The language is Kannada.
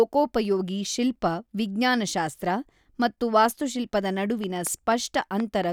ಲೋಕೋಪಯೋಗಿ ಶಿಲ್ಪ ವಿಜ್ಞಾನಶಾಸ್ತ್ರ ಮತ್ತು ವಾಸ್ತುಶಿಲ್ಪದ ನಡುವಿನ ಸ್ಫಷ್ಟ ಅಂತರ